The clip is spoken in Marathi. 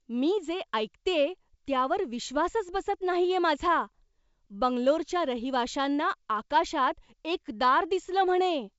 मी जे ऐकतेय त्यावर विश्वासच बसत नाहीये माझा! बंगलोरच्या रहिवाशांना आकाशात एक दार दिसलं म्हणे!